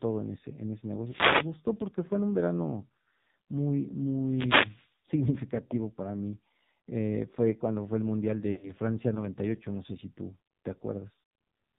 todo en ese, en ese negocio y me gustó porque fue en un verano muy, muy significativo para mí. eh, fue cuando fue el Mundial de Francia noventa y ocho no sé si tú te acuerdas.